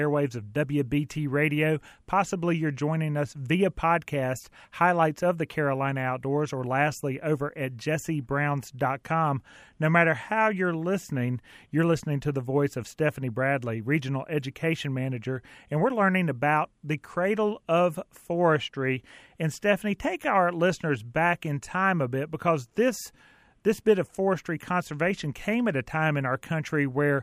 airwaves of WBT Radio, possibly you're joining us via podcast, highlights of the Carolina Outdoors, or lastly over at jessebrowns.com. No matter how you're listening, you're listening to the voice of Stephanie Bradley, Regional Education Manager, and we're learning about the cradle of forestry. And Stephanie, take our listeners back in time a bit because this this bit of forestry conservation came at a time in our country where